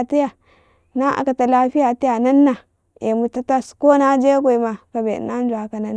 ye na' akata lafiyataya ya nanna e mu tatas kona regoima na jawa ka nannan